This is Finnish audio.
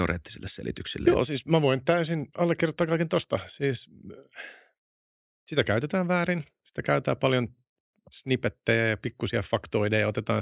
teoreettisille selityksille. Joo, siis mä voin täysin allekirjoittaa kaiken tosta. Siis sitä käytetään väärin, sitä käytetään paljon snippettejä ja pikkusia faktoideja, otetaan